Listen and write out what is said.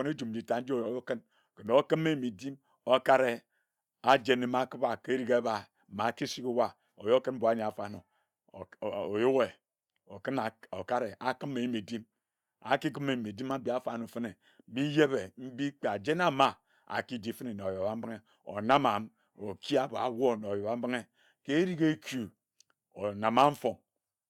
ejum nji tad nji ore okin kene okine midim okare ajene mba akiba ke ereri ebae na akisiri wa okin mbui anyi afanor oyoe okina okare akin meyin edim akikima medim mbi afarno fene njiebe mbi kpe ajene aba aki di fene na oyoa mbinghe onam amim oki abor awor na oyoa mbinghe kerige etu onama mfong,